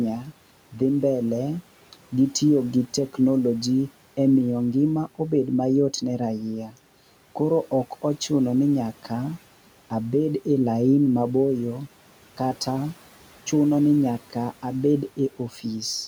dhi mbele gi tiyo gi teknoloji e miyo ngima ibed mayot ne rahia. Koro ok ochuno ni nyaka abed e laini maboyo kata chuno ni nyaka abed e ofis.